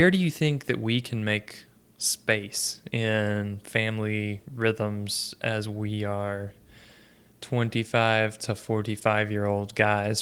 do you think that we can make space in family rhythms as we are 25 to 45 year old guys